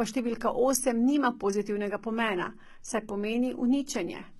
pa številka osem nima pozitivnega pomena, saj pomeni uničenje.